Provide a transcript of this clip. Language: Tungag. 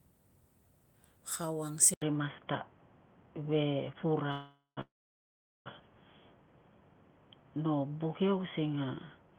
kau ang siri masta ve pura. No buk